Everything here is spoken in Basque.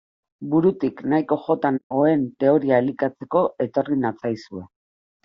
Burutik nahiko jota nagoen teoria elikatzeko etorri natzaizue.